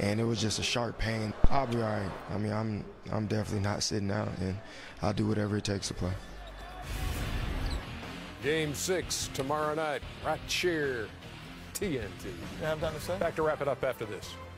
and it was just a sharp pain. I'll be all right. I mean, I'm I'm definitely not sitting out, and I'll do whatever it takes to play. Game six tomorrow night, right here, TNT. Yeah, I'm done to say. Back to wrap it up after this.